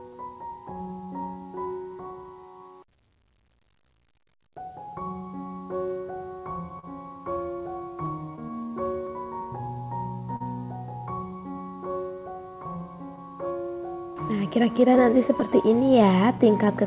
Nah, kira-kira nanti seperti ini ya tingkat